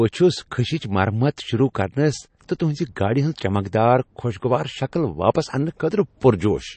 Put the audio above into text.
بہٕ چھس خٕشچ مرمت شروع کرنس تہٕ تہنٛزِ گاڑِ ہُند چمکدار، خوشگوار شکل واپس اننہٕ خٲطرٕ پرجوش۔